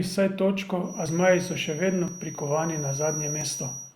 vsaj točko, a zmaji so še vedno prikovani na zadnje mesto.